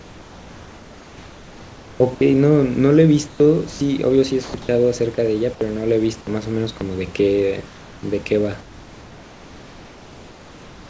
Ok, no, no la he visto. Sí, obvio sí he escuchado acerca de ella, pero no la he visto. Más o menos como de qué, de qué va.